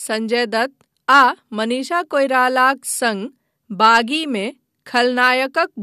संजय दत्त आ मनीषा कोइरालाक सङ्ग 'बागी' मे खलनायकक